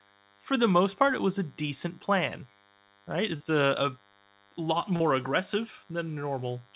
for the most part, it was a decent plan, right? It's a, a lot more aggressive than normal